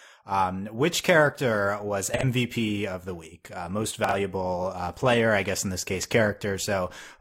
Um, which character was MVP of the week, uh, most valuable uh, player? I guess in this case, character. So,